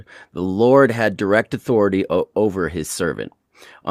The lord had direct authority o- over his servant.